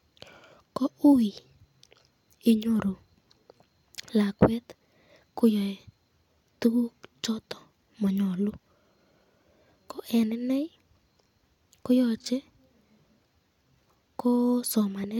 ko ui inyoru lakwet koyae tukuk choton manyalu, ko eng inei koyache ko somanet